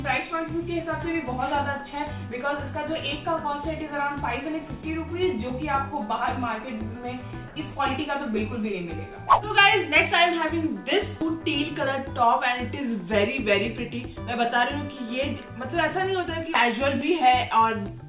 price point के हिसाब से भी बहुत ज़्यादा अच्छा है बिकॉज इसका जो एक का कॉस्ट है it is around five hundred fifty rupees जो कि आपको बाहर मार्केट में इस क्वालिटी का तो बिल्कुल भी नहीं मिलेगा तो guys next I am having this teal colour top and it is very very pretty मैं बता रही हूँ कि ये मतलब ऐसा नहीं होता कि कैजुअल भी है और